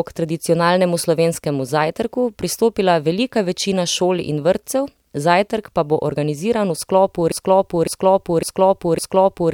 k tradicionalnemu slovenskemu zajtrku pristopila velika večina šol in vrtcev, zajtrk pa bo organiziran v sklopu